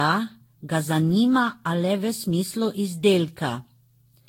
ga zanima, a le v smislu izdelka.